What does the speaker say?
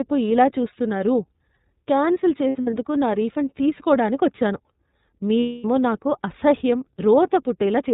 వైపు ఇలా చూస్తున్నారు? కాన్సిల్ చేసినందుకు నా రిఫండ్ తీసుకోడానికొచ్చాను, మీరేమో నాకు అసహ్యం, రోత పుట్టేలా